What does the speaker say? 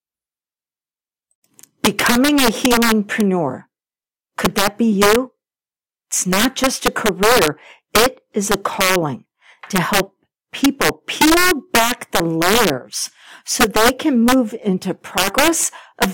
Becoming a healingpreneur. Could that be you? It's not just a career, it is a calling to help people peel back the layers so they can move into progress of